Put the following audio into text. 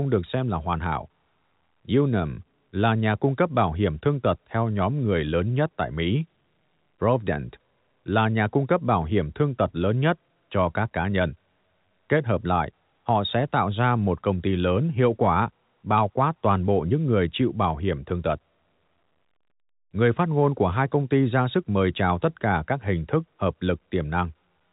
được xem là hoàn hảo. Unum là nhà cung cấp bảo hiểm thương tật theo nhóm người lớn nhất tại Mỹ. Provident là nhà cung cấp bảo hiểm thương tật lớn nhất cho các cá nhân. Kết hợp lại, họ sẽ tạo ra một công ty lớn hiệu quả, bao quát toàn bộ những người chịu bảo hiểm thương tật người phát ngôn của hai công ty ra sức mời chào tất cả các hình thức hợp lực tiềm năng.